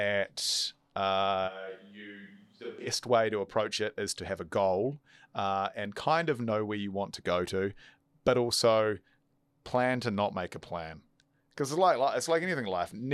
that uh, you the best way to approach it is to have a goal uh, and kind of know where you want to go to, but also plan to not make a plan because it's like, like, it's like anything in life never